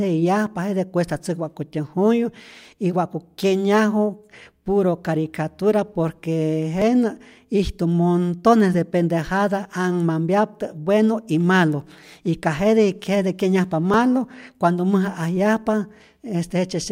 jete yajpa, jete cuestatatzäk wa'kutyä juyu y wa'ku kyenyaju puro caricatura, por que jenä ijtu montones de pentejata anhmampyaptä bueno y malo, y ka jete jete kyenyajpa malo cuando mäja'ajyajpa jejtzye